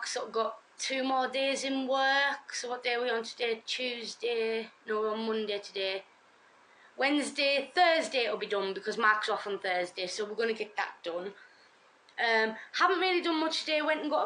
got two more days in work. So what day are we on today? Tuesday. No, we're on Monday today. Wednesday, Thursday it'll be done because Mark's off on Thursday, so we're going to get that done. Um, haven't really done much today, went and got a